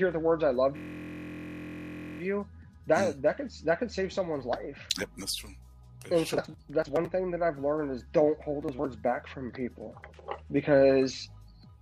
hear the words i love you that mm. that could that could save someone's life yep that's true that's and so that's, that's one thing that i've learned is don't hold those words back from people because